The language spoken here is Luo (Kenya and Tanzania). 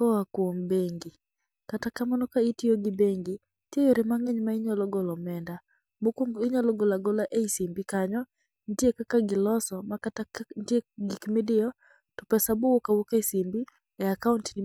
koa kuom bengi. Kata kamano ka itiyo gi bengi, nitie yore mang'eny ma inyalo golo omenda. Mokwongo inyalo golo agola e yi simbi kanyo. Nitie kaka giloso. Nitie gik midiyo to pesa bowuok awuoka e simbi e akaunt ni